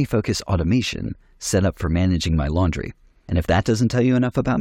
OmniFocus automation set up for managing my laundry. And if that doesn't tell you enough about